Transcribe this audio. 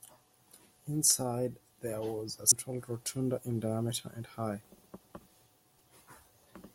Inside there was a central rotunda in diameter and high.